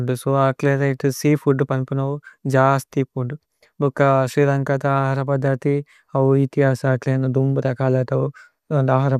ഹോന്ദു സോ അക്ലേ ഇതി സേഅ ഫൂദ്। പന്പുനൌ ജസ്തിപുന്ദു ഭുക്ക സ്രി ലന്കത ആഹര। പദ്ധതി അവു ഇതി ആസ അക്ലേ ദുമ്ബുത കാലത। അവു ദാഹര